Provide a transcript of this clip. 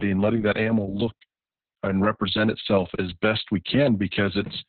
and letting that animal look and represent itself as best we can because it's